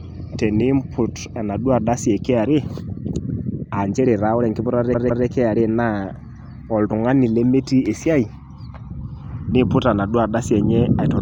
tenimput enaduoo ardasi e kra naa nchere ore enkiputata enaduo ardasi e kra naa oltungani lemetii esiai , niput naa nchere aitodolu